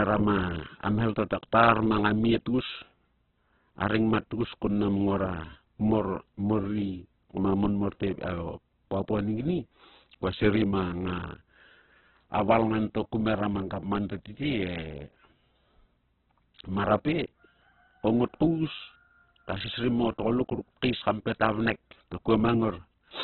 kumeram a mhel tota kter mang a mie tgus. a rengmat tgus kun mnam ngora morri ngma mon mor te papua new guinea, kua sirei mang a valngan to ku meram a gavman to tete, e marape ko ngot kaus, ta sisrim o tgo luk ruk tkais kam pet a vnek to kuo mang ngor,